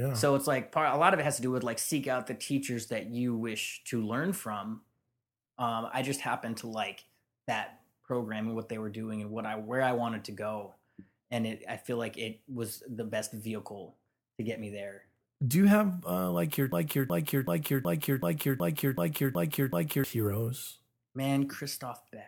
Yeah. So it's like part, a lot of it has to do with like seek out the teachers that you wish to learn from. Um, I just happened to like that program and what they were doing and what I, where I wanted to go. And it, I feel like it was the best vehicle to get me there do you have uh, like your heroes? Man, Christophe Beck.